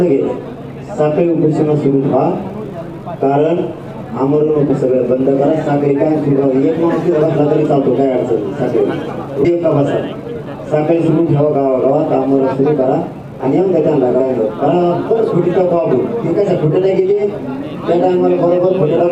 लगेच साखळी उपोषणा सुरू व्हा कारण आमरण उपोषण सगळं बंद करा साखळी काय सुरू एक माणूस चालतो काय अडचण साखळी एका बसा साखळी सुरू ठेवा गावागावात आमरण सुरू करा आणि एवढं त्यांना गावात काय बरोबर सुटीचा जॉब ते कसं फुटे नाही गेले त्या टायमाला बरोबर फुटायला